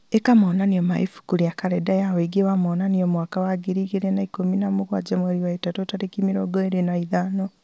ĩka monanio ma ibuku rĩa karenda ya ũingĩ wa monanio mwaka wa ngiri igĩrĩ na ikũmi na mũgwanja mweri wa ĩtatũ tarĩki mĩrongo ĩrĩ na ithano